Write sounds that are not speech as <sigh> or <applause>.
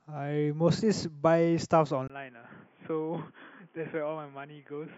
I mostly <noise> buy stuff online lah so <breath> that's where all my money goes